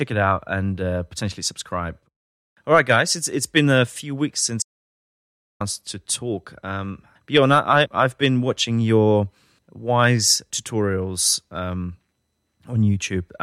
check it out and uh, potentially subscribe. All right, guys, it's, it's been a few weeks since chance to talk. Um, Bjorn, I, I've been watching your Wwise tutorials um, on YouTube.